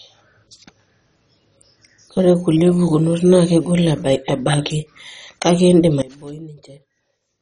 Ore kulie pukunot na kegol ebaiki, kake indim aiboi ninche.